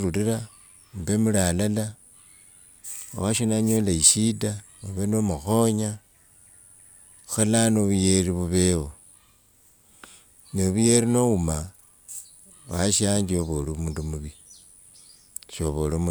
lirura muve nimuli alala owasho nanyola eshida, ove no mukhonya kha lano vuyeri vuveo. ne vuyeri nouma vashanje ova u mundu omuvi, shova oli mundu